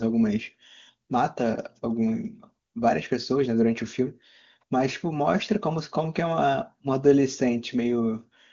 algumas, mata algum, várias pessoas, né, durante o filme, mas, tipo, mostra como, como que é uma, uma adolescente meio,